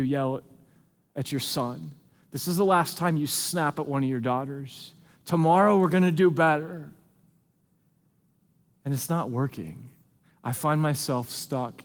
yell at your son. This is the last time you snap at one of your daughters. Tomorrow we're going to do better. And it's not working. I find myself stuck